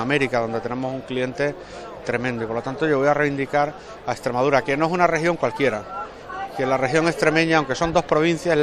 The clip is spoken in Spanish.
Latinoamérica, donde tenemos un cliente tremendo. por lo tanto yo voy a reivindicar a Extremadura, que no es una región cualquiera, que la región extremeña, aunque son dos provincias, es